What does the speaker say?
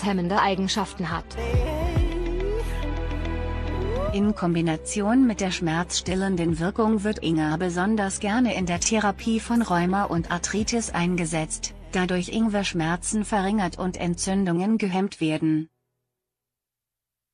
Eigenschaften hat. In Kombination mit der schmerzstillenden Wirkung wird Ingwer besonders gerne in der Therapie von Rheuma und Arthritis eingesetzt da durch Ingwer Schmerzen verringert und Entzündungen gehemmt werden.